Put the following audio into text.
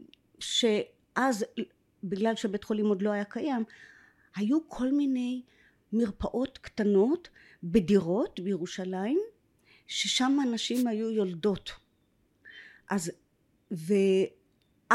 שאז בגלל שבית חולים עוד לא היה קיים היו כל מיני אה, מרפאות קטנות בדירות בירושלים ששם הנשים היו יולדות אז ועד